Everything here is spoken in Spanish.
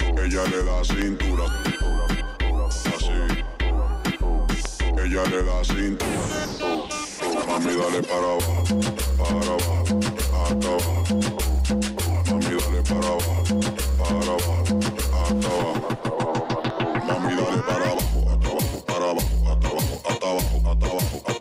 Ella le da cintura. Así. Ella le da cintura. Mami, dale para abajo, para abajo, hasta abajo.